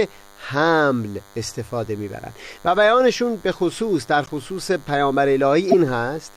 حمل استفاده میبرند و بیانشون به خصوص در خصوص پیامبر الهی این هست